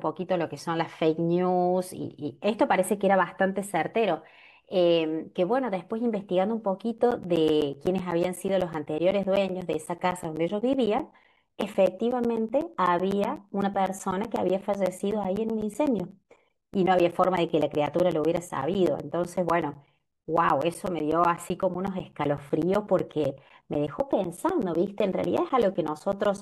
poquito lo que son las fake news y, y esto parece que era bastante certero. em, que bueno, después investigando un poquito de quiénes habían sido los anteriores dueños de esa casa donde ellos vivían, efectivamente había una persona que había fallecido ahí en un incendio y no había forma de que la criatura lo hubiera sabido. Entonces, bueno, wow, eso me dio así como unos escalofríos porque me dejó pensando, ¿viste? En realidad es a lo que nosotros